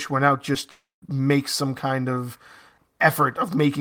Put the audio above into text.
one out just make some kind of effort of making